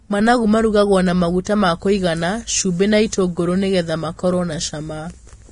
Managu marugagwo na maguta makuigana, cumbi na itũngũrũ nĩgetha makorwo na cama.